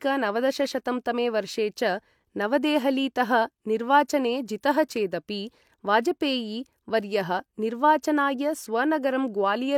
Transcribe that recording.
नवदशशतं तमे वर्षे च नवदेहलीतः निर्वाचने जितः चेदपि, वाजपेयी वर्यः निर्वाचनाय स्वनगरं ग्वालियर्